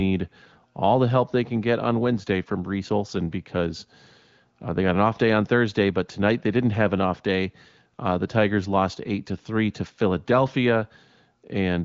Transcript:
need all the help they can get on Wednesday from Reese Olson because uh, they got an off day on Thursday, but tonight they didn't have an off day. Uh, the Tigers lost eight to three to Philadelphia, and